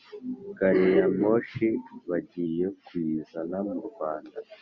gareyamoshi bagiye kuyizana mu Rwanda